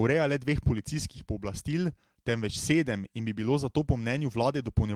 ureja le dveh policijskih pooblastil, temveč sedem in bi bilo zato po mnenju vlade